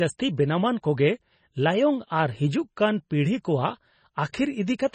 ᱡᱟᱹᱥᱛᱤ ᱵᱮᱱᱟᱣᱟᱱ ᱠᱚᱜᱮ ᱞᱟᱭᱚᱝ ᱟᱨ ᱦᱤᱡᱩᱜ ᱠᱟᱱ ᱯᱤᱲᱦᱤ ᱠᱚᱣᱟᱜ ᱟᱹᱠᱷᱤᱨ ᱤᱫᱤ ᱠᱟᱛᱮ